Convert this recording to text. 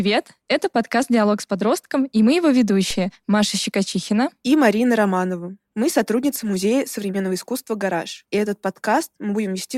привет! Это подкаст «Диалог с подростком» и мы его ведущие Маша Щекочихина и Марина Романова. Мы сотрудницы Музея современного искусства «Гараж». И этот подкаст мы будем вести